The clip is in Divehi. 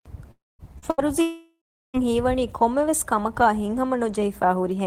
ފަރުޒީނު ހީވަނީ ކޮންމެވެސް ކަމަކާއި ހިތްހަމަ ނުޖެހިފައި ހުރިހެން